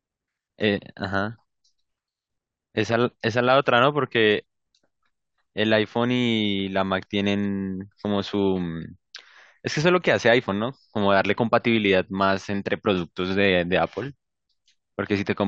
Eh, ajá. Esa, l- esa es la otra, ¿no? Porque el iPhone y la Mac tienen como su... mm, Es que eso es lo que hace iPhone, ¿no? Como darle compatibilidad más entre productos de, de Apple. Porque si te